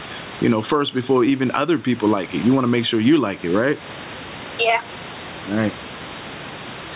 you know, first before even other people like it. You want to make sure you like it, right? Yeah. All right.